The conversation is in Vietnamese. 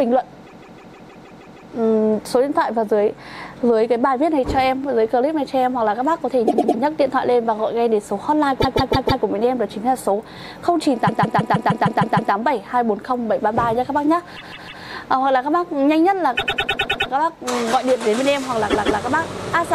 bình luận um, số điện thoại vào dưới dưới cái bài viết này cho em dưới clip này cho em hoặc là các bác có thể nhấc điện thoại lên và gọi ngay đến số hotline của mình em đó chính là số 0987240733 240 nha các bác nhé à, hoặc là các bác nhanh nhất là các bác gọi điện đến bên em hoặc là các bác